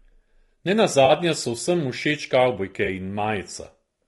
Ne nazadnje so vsem všeč kavbojke in majica.